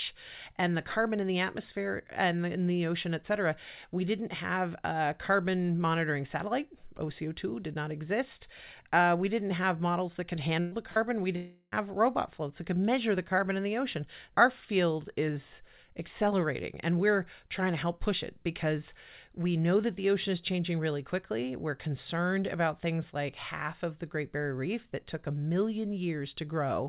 and the carbon in the atmosphere and the, in the ocean, etc. We didn't have a carbon monitoring satellite OCO2 did not exist. Uh, we didn't have models that could handle the carbon. We have robot floats that could measure the carbon in the ocean. Our field is accelerating and we're trying to help push it because we know that the ocean is changing really quickly. We're concerned about things like half of the Great Barrier Reef that took a million years to grow,